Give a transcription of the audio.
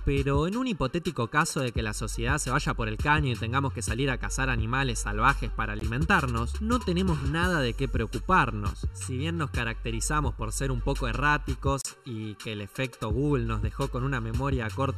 Pero en un hipotético caso de que la sociedad se vaya por el cáncer, y tengamos que salir a cazar animales salvajes para alimentarnos, no tenemos nada de qué preocuparnos. Si bien nos caracterizamos por ser un poco erráticos y que el efecto Google nos dejó con una memoria a corto